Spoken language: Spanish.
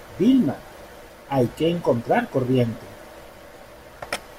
Vilma... hay que encontrar corriente .